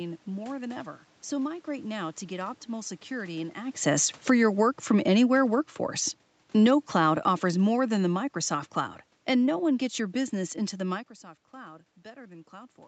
more than ever. So migrate now to get optimal security and access for your work from anywhere workforce. No cloud offers more than the Microsoft Cloud, and no one gets your business into the Microsoft Cloud better than CloudForce.